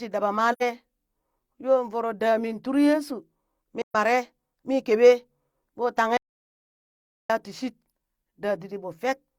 shi daba malee yoo voro damin turi yesu mii mare mi keɓe ɓoo tanghe ya tii shit dadiɗi ɓoo fek.